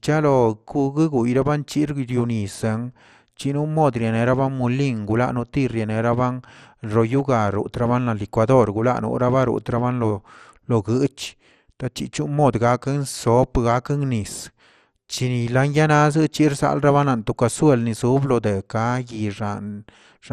chilchichalokgogue gueyrabachirgui lo nisa, chino modrien raba molin wla notiri rabaramroyogarot wanla lo licuador wla nola barot tragonlo goch tachichon mod gakə sop gak nnis, chinin lanyana dochirsaldaa lan to casuel soblodek agyixan